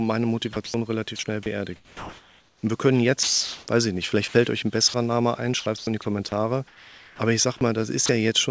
meine Motivation relativ schnell beerdigt wird. Und wir können jetzt weiß ich nicht, vielleicht fällt euch ein besserer Name ein, schreibt es in die Kommentare. Aber ich sag mal, das ist ja jetzt schon